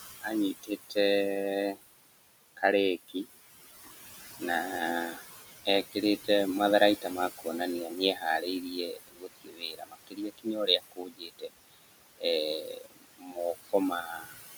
anyitĩte karĩki na ekĩrĩte matharaita ma kuonania nĩeharĩirie gũthiĩ wĩra, makĩria kinya ũrĩa akũnjĩte moko ma